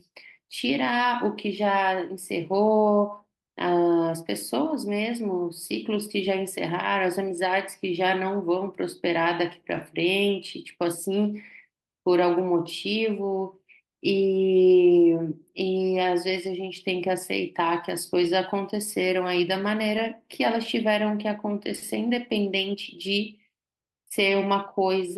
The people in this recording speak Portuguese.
Tirar o que já encerrou, as pessoas mesmo, os ciclos que já encerraram, as amizades que já não vão prosperar daqui para frente, tipo assim, por algum motivo. E, e às vezes a gente tem que aceitar que as coisas aconteceram aí da maneira que elas tiveram que acontecer, independente de ser uma coisa